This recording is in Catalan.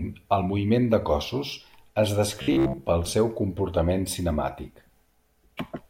el moviment de cossos es descriu pel seu comportament cinemàtic.